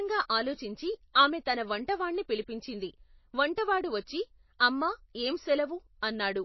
విధంగా ఆలోచించి ఆమె తన వంట వాణ్ణి పిలిపించింది, వంటవాడు వచ్చి, అమ్మా ఏం సెలవు? అన్నాడు.